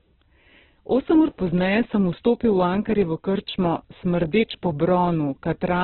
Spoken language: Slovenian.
Osem ur pozneje sem vstopil v Ankerjevo krčmo, smrdeč po bronu, katranu